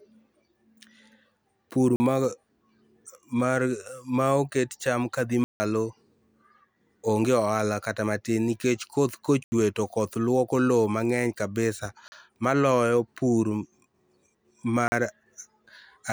Pur mar, mar, ma oket cham kadhi malo onge ohala kata matin nikech koth kochwe to koth luoko loo mangeny kabisa maloyo pur mar